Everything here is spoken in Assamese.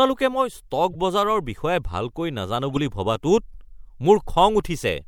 আপোনালোকে মই ষ্টক বজাৰৰ বিষয়ে ভালকৈ নাজানো বুলি ভবাটোত মোৰ খং উঠিছে।